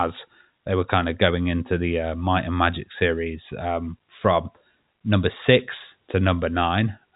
as they were kind of going into the uh, Might and Magic series um, from number six to number nine.